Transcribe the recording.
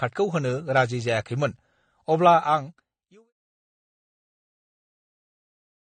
कार्डखौ होनो राजि जायाखैमोन अब्ला आं इउ. एस. बेंकिं खान्थिनि सायाव रागा जोंखांदोंमोन।